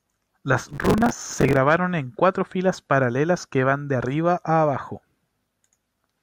Las runas se grabaron en cuatro filas paralelas que van de arriba a abajo.